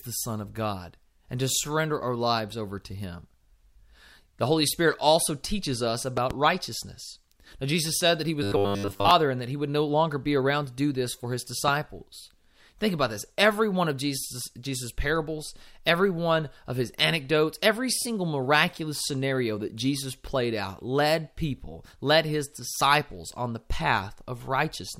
the Son of God and to surrender our lives over to Him. The Holy Spirit also teaches us about righteousness. Now, Jesus said that He was going to the Father and that He would no longer be around to do this for His disciples. Think about this. Every one of Jesus Jesus parables, every one of his anecdotes, every single miraculous scenario that Jesus played out led people, led his disciples on the path of righteousness.